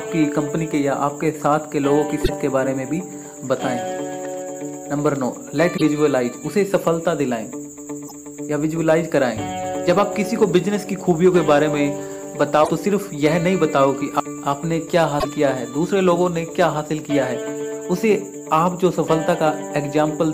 आपकी कंपनी के या आपके साथ के लोगों की के बारे में भी बताएं नंबर नौ लेट विजुअलाइज उसे सफलता दिलाएं या विजुअलाइज कराएं जब आप किसी को बिजनेस की खूबियों के बारे में बताओ तो सिर्फ यह नहीं बताओ कि आ, आपने क्या हासिल किया है दूसरे लोगों ने क्या हासिल किया है उसे आप जो सफलता का एग्जाम्पल